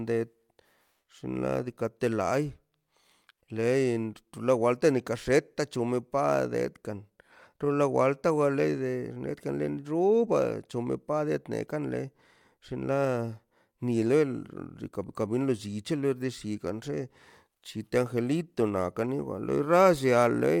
kande shin la dekatelai lei lowalten nikax̱ekta chupade kan dolo walta waleꞌ de lekanle ruubaa chumapade nekan ḻe llin ḻa niḻe de bika buka bunchii c̱heḻe de shi gaṉ lle chiteꞌ angelitonaꞌ kani wale rránllia ḻee